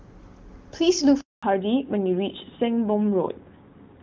Please Look Hardie when YOU REACH Sembong Road